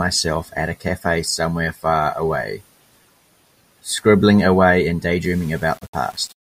myself at a cafe somewhere far away, scribbling away and daydreaming about the past.